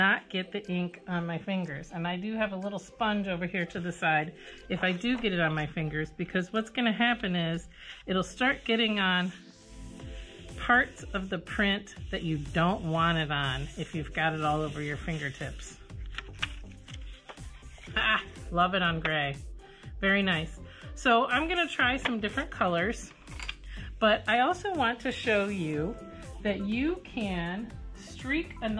not get the ink on my fingers. And I do have a little sponge over here to the side if I do get it on my fingers because what's gonna happen is it'll start getting on parts of the print that you don't want it on if you've got it all over your fingertips. Ah, love it on gray. Very nice. So I'm gonna try some different colors, but I also want to show you that you can streak